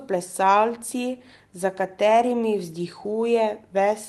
plesalci, za katerimi vzdihuje ves